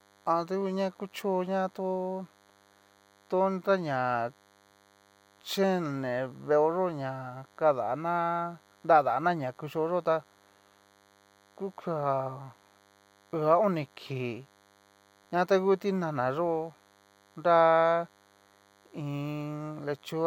A dukuña kucho to ña tó tonraña yen ne veoyo ña kadana nradana ña yuchó yo ta kukuea, uu a oni kii ña ngu ti nana yo'o, a iin lechuga